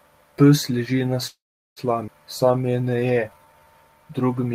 Pes leži na slami; sam je ne je, drugim